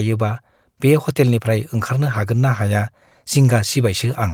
थायोबा बे ह'टेलनिफ्राय ओंखारनो हागोन्ना हाया जिंगा सिबायसो आं।